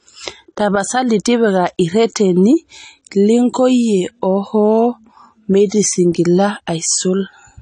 tapasali tipika ireteni linkoyie ohool metisingila aisul